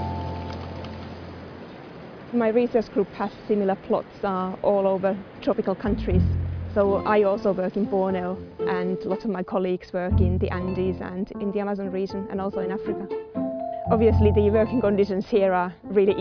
My research group has similar plots uh, all over tropical countries. So I also work in Borneo and lots of my colleagues work in the Andes and in the Amazon region and also in Africa. Obviously the working conditions here are really